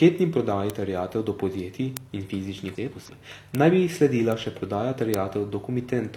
Paketni prodaji terjatev do podjetij in fizičnih oseb naj bi sledila še prodaja terjatev do komitentov